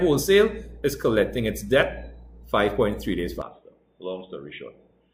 wholesale is collecting its debt 5.3 days faster. Long story short.